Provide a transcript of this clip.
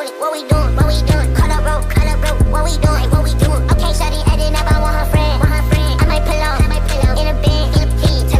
What we doing? What we doing?